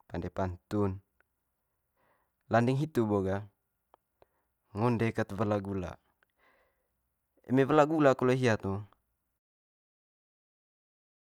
pande pantun, landing hitu bo ga ngonde ket wela gula. Eme wela gula kole hia tong toe ma ngo kampus ne